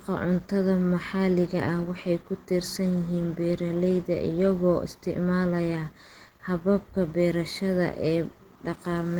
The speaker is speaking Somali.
cuntada maxalliga ah waxay ku tiirsan yihiin beeralayda iyagoo isticmaalaya hababka beerashada ee dhaqameed.